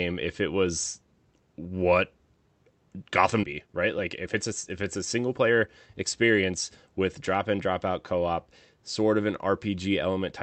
game if it was what Gotham be, right? Like if it's a if it's a single player experience with drop in drop out co-op sort of an RPG element